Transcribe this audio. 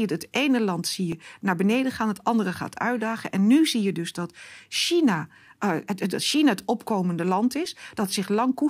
je het ene land zie je naar beneden gaan, het andere gaat uitdagen. En nu zie je dus dat China. Eh, dat China het opkomende land is, dat zich lang koest